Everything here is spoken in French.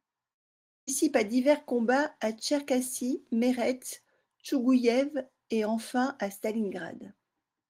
participe à divers combats à Tcherkassy, Meretz, Tchougouïev et enfin à Stalingrad.